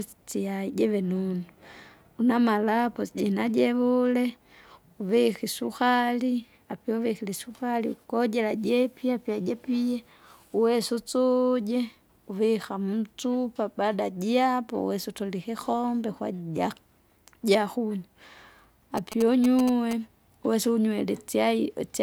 pendesetsya jive nunu. Une amalapo si- jina jevule, uvike isukari, apiuvikire isukari kujela jepya pyajipie, uwesa usuje, uvika mutsupa baada jiapo wesa utuli ikikombe kwajija, jakunywa, apyounyue, wesa unywele itsai itsai